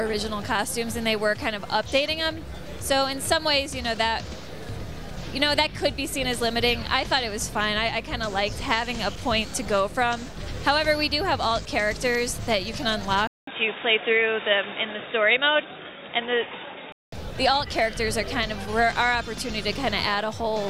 original costumes and they were kind of updating them so in some ways you know that you know, that could be seen as limiting. I thought it was fine. I, I kind of liked having a point to go from. However, we do have alt characters that you can unlock once you play through them in the story mode. And the the alt characters are kind of our opportunity to kind of add a whole,